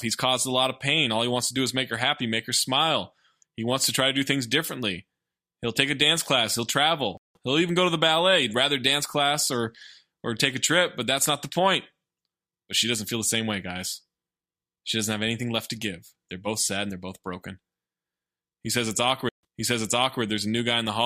He's caused a lot of pain. All he wants to do is make her happy, make her smile. He wants to try to do things differently. He'll take a dance class. He'll travel. He'll even go to the ballet. He'd rather dance class or, or take a trip, but that's not the point. But she doesn't feel the same way, guys. She doesn't have anything left to give. They're both sad and they're both broken. He says it's awkward. There's a new guy in the